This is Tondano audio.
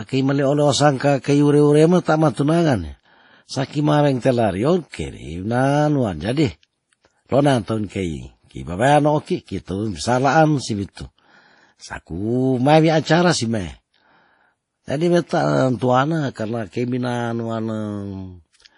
kei meleoleolasan kang kei wure wuere me tama tunangan sa kimaweng te lariong kei reunan wan jadi ronan tong kei kei weweano oki kitoum sawaan si wituk saku mawia acara sime jadi wetaen tuana kei minaan wanem